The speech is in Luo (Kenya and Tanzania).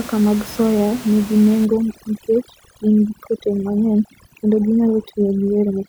kaka mag soya nigi nengo nikech gin gi protein mang'eny kendo ginyalo tiyo gi yore